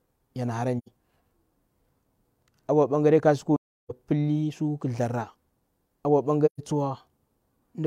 yana harani ambwa palgerent tsu hog